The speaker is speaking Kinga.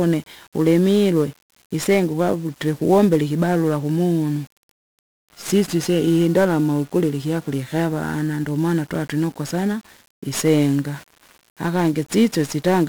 ulimilwe, isenga uwawutire kuwombera kumunu. Sisyo isye indalama uwikulila ikyakurya ikyavana ndomana twatwinukwa sana! isenga. Akangi sisyo sitanga